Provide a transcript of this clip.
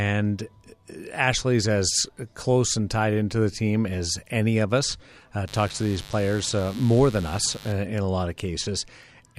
And uh, Ashley's as close and tied into the team as any of us, uh, talks to these players more than us in a lot of cases.